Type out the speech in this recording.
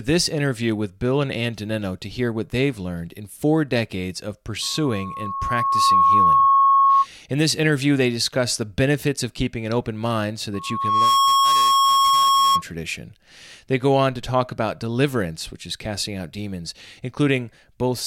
this interview with Bill and Ann DeNenno to hear what they've learned in four decades of pursuing and practicing healing. In this interview, they discuss the benefits of keeping an open mind so that you can learn from others outside your own tradition. They go on to talk about deliverance, which is casting out demons, including both